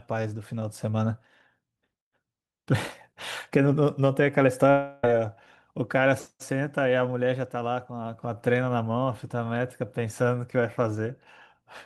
paz do final de semana. Porque não, não não tem aquela história ó, o cara senta e a mulher já tá lá com a, com a trena na mão, a fita métrica, pensando o que vai fazer.